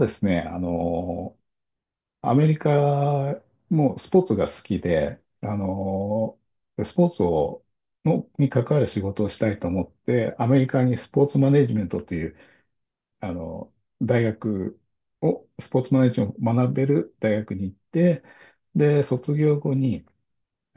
ですね、あの、アメリカもスポーツが好きで、あのスポーツをのに関わる仕事をしたいと思って、アメリカにスポーツマネジメントという、あの大学を、スポーツマネジメントを学べる大学に行って、で、卒業後に、